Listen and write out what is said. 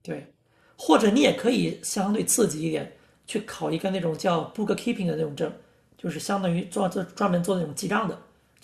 对，或者你也可以相对刺激一点，去考一个那种叫 bookkeeping 的那种证，就是相当于做做专门做那种记账的。